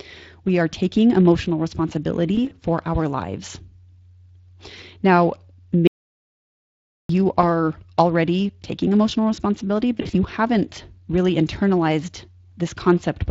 we are taking emotional responsibility for our lives. Now, you are already taking emotional responsibility, but if you haven't really internalized this concept